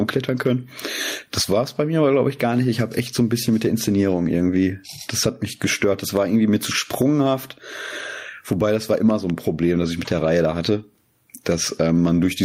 rumklettern können. Das war es bei mir aber, glaube ich, gar nicht. Ich habe echt so ein bisschen mit der Inszenierung irgendwie. Das hat mich gestört. Das war irgendwie mir zu sprunghaft. Wobei das war immer so ein Problem, das ich mit der Reihe da hatte. Dass ähm, man durch